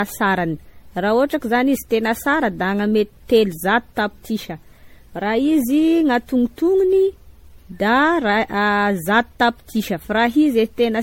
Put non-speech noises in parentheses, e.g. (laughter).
hasarany: raha ohatra ko zany izy tena sara da agny amy telozato tapitrisa, raha izy gn'atognontognony, da ray, a (hesitation) zato tapitrisa fa raha izy tena